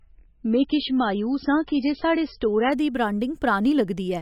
में किश मायूस आं की जे साढ़े स्टोरै दी ब्रांडिंग परानी लगदी ऐ।